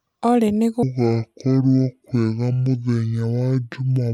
olly nigugakorwo kwega mũthenya wa